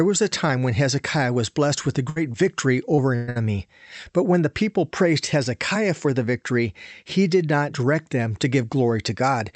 was a time when Hezekiah was blessed with a great victory over an enemy. But when the people praised Hezekiah for the victory, he did not direct them to give glory to God,